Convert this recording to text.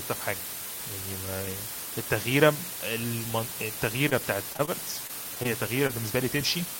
في حاجه يعني ما التغييره المن... التغييره بتاعت هافرتس هي تغييره بالنسبه لي تمشي